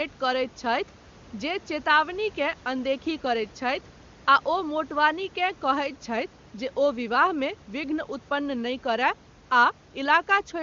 करैत छतहि जे चेतावनीकेँ अनदेखी करैत छथि आ ओ मोटवानीकेँ कहैत छथि जे ओ विवाहमे विघ्न उत्पन्न नहि करय आ इलाका छोड़ि